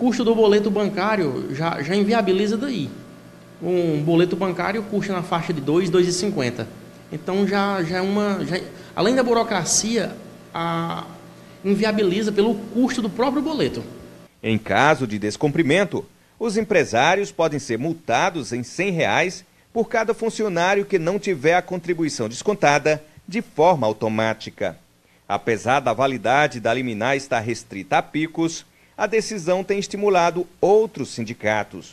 custo do boleto bancário já, já inviabiliza daí. Um boleto bancário custa na faixa de 2, 2,50. Então já, já é uma. Já, é, além da burocracia, a, inviabiliza pelo custo do próprio boleto. Em caso de descumprimento, os empresários podem ser multados em R$ reais por cada funcionário que não tiver a contribuição descontada de forma automática. Apesar da validade da liminar estar restrita a picos, a decisão tem estimulado outros sindicatos.